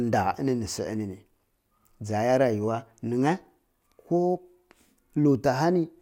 nda inini si ini ni ja iya rayuwa ninya ko lutu ahani